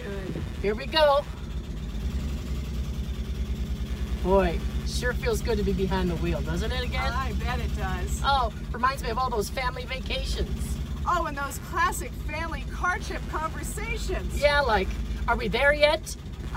good. Here we go. Boy, sure feels good to be behind the wheel, doesn't it again? I bet it does. Oh, reminds me of all those family vacations. Oh, and those classic family car trip conversations. Yeah, like, are we there yet? I